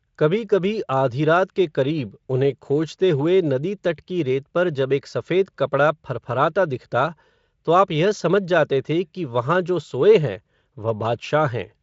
कभी कभी आधीरात के क़रीब, उन्हें खोजते हुए, नदी तट की रेत पर जब एक सफ़ेद कपड़ा, फर फराता दिखता, तो आप यह समझ जाते थे, कि वहां जो सोये हैं, वह बादशाह हैं